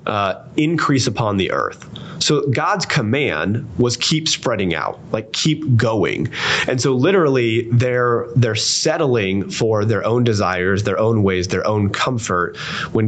uh, increase upon the earth. So God's command was keep spreading out, like keep going. And so literally they're they're settling for their own desires, their own ways, their own comfort when